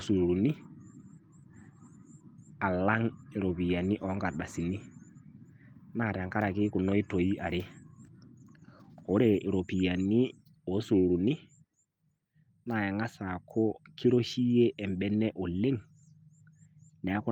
oosururuni, alang iropiyani oonkardasini. Naa tenkaraki kuna oitoi are. Wore iropiyani oosururuni, naa engas aaku kiroshiyie embene oleng', neeku